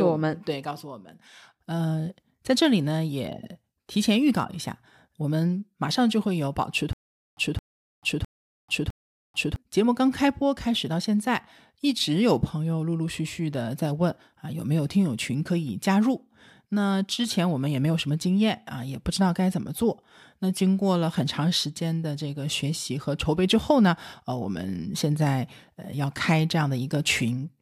我们。对，告诉我们。呃，在这里呢，也提前预告一下，我们马上就会有保持通节目刚开播开始到现在，一直有朋友陆陆续续的在问啊，有没有听友群可以加入？那之前我们也没有什么经验啊，也不知道该怎么做。那经过了很长时间的这个学习和筹备之后呢，呃，我们现在呃要开这样的一个群，